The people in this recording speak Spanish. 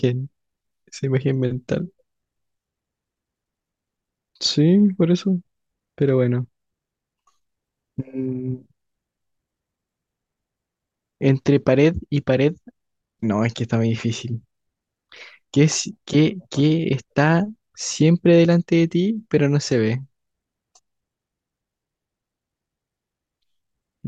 esa imagen mental. Sí, por eso. Pero bueno. Mm, entre pared y pared. No, es que está muy difícil. ¿Qué, es- qué, qué está siempre delante de ti, pero no se ve?